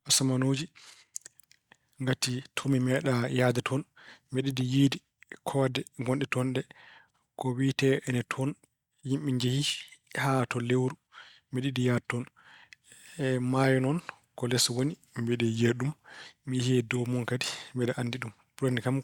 asamaanuuji. Ngati toon mi meeɗaa yahde toon. Mbeɗa yiɗi yiyde koode gonɗe toon ɗe. Ko wiyetee ina toon, yimɓe njeyi haa to lewru, mbeɗa yiɗi yahde toon. Maayo noon ko les woni, mbeɗa yiya ɗum. Mi yehii e dow mun kadi, mbeɗa anndi ɗum. Ɓurani kam